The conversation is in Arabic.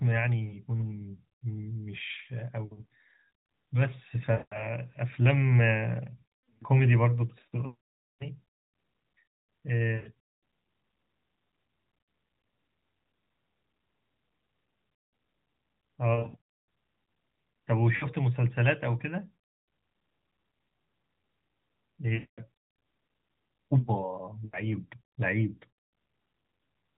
يعني يكون م- مش قوي بس فافلام آه، الكوميدي برضو بتبقى اه آه. طب وشفت مسلسلات او كده ايه اوبا لعيب لعيب